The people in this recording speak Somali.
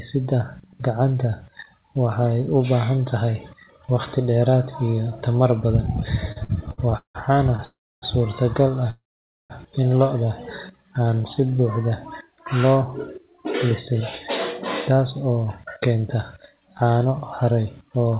lisidda gacanta waxay u baahan tahay waqti dheer iyo tamar badan, waxaana suurtagal ah in lo’da aan si buuxda loo lixin, taas oo keenta caano haray oo